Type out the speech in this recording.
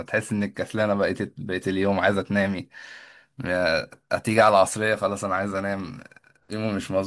إنك كسلانة بقية بقية اليوم عايزة تنامي آه، هتيجي على العصرية خلاص أنا عايز أنام يومي مش